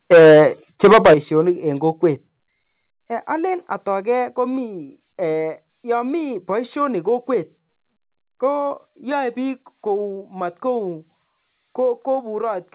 chebo boisionik eng kokwet. Yo mi boisionik kokwet koyae piik koburat